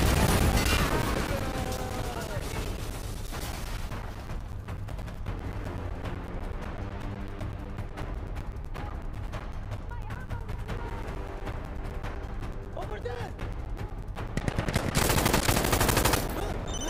Over there!